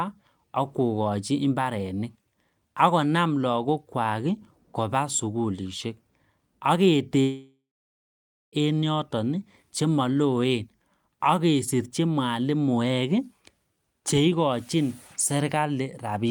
ak kokochi imbaronok akonam lagok kwak kobaa sikulishek ak ketekyi chaloen en yotetan chemaloen akesirchi mwalimuek che igochin serikali